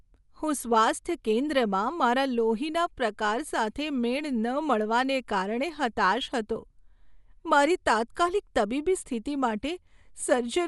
હું સ્વાસ્થ્ય કેન્દ્રમાં મારા લોહીના પ્રકાર સાથે મેળ ન મળવાને કારણે હતાશ હતો. મારી તાત્કાલિક તબીબી સ્થિતિ માટે સર્જરીની